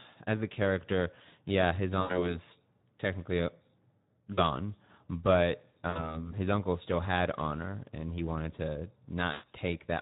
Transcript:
as the character, yeah, his honor was technically uh, gone, but um, his uncle still had honor, and he wanted to not take that